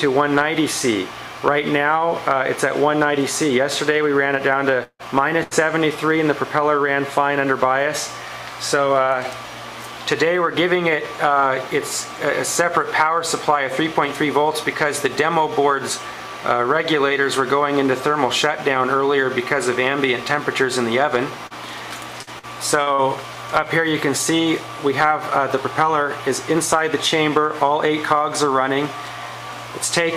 190 C. Right now uh, it's at 190 C. Yesterday we ran it down to minus 73 and the propeller ran fine under bias. So uh, Today we're giving it uh, its a separate power supply of 3.3 volts because the demo board's uh, regulators were going into thermal shutdown earlier because of ambient temperatures in the oven. So up here you can see we have uh, the propeller is inside the chamber, all eight cogs are running. It's taking